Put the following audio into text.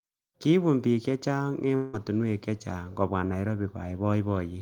Kibun bik chechang emotonwek chechang kobwa Nairobi koai boiboyet.